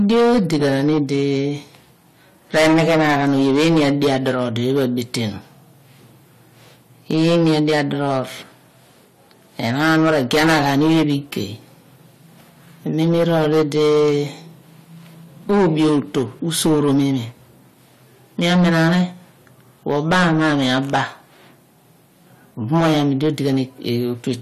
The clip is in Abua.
edi ghan ni di renighanaan oye pho eeni adiroorh di oye pho abetenu, iini adio adiroorh enaan pho re ge anaan ghan oye pho agey. Amonirol li di oobi ooto usorom iimi mi amina ni ku obaam mo aami aba, obumoony aami di odi ofu